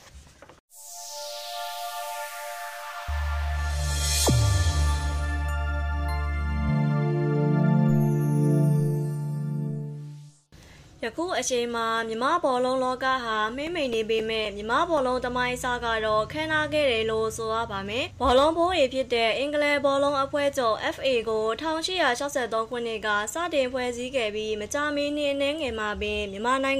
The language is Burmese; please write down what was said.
ယခုအချိန်မှာမြမဘောလုံးလောကဟာမှင်းမိန်နေပေမဲ့မြမဘောလုံးတမိုင်းစားကတော့ခံနာခဲ့တယ်လို့ဆိုရပါမယ်။ဘောလုံးဘိုးအေဖြစ်တဲ့အင်္ဂလန်ဘောလုံးအဖွဲ့ချုပ် FA ကို1863ခုနှစ်ကစတင်ဖွဲ့စည်းခဲ့ပြီးမကြာမီနှစ်အနည်းငယ်မှာပင်မြန်မာနိုင်